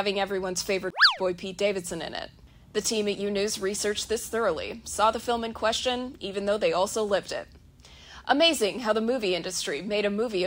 having everyone's favorite boy Pete Davidson in it. The team at U News researched this thoroughly, saw the film in question, even though they also lived it. Amazing how the movie industry made a movie